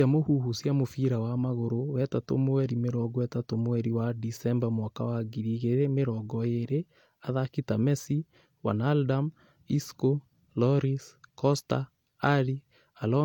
mũhuhu cia mũbira wa magũrũ wetatũ mweri mĩrongo ĩtatũ mweri wa Decemba mwaka wa ngiri igĩrĩ mĩrongo irĩ, athaki ta Messi, Wijnaldum, Isco, Lloris, Costa Alli,